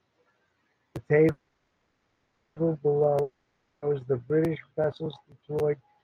The table below shows the British vessels deployed